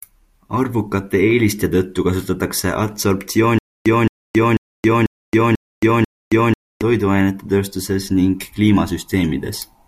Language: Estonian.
Arvukate eeliste tõttu kasutatakse adsorptsioonkuivatust toiduainetetööstuses ning kliimasüsteemides.